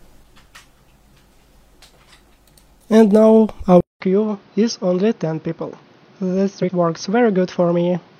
And now our queue is only 10 people. This trick works very good for me,